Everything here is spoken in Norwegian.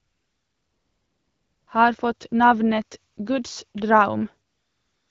Har fått navnet "Guds draum".